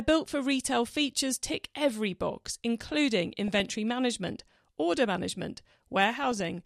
built for retail features tick every box, including inventory management, order management, warehousing,